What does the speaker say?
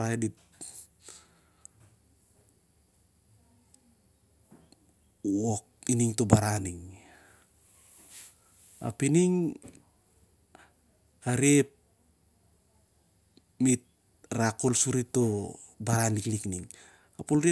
tarai dit wo liki ning toh baran ning. Apining na misana a reh me't rak kol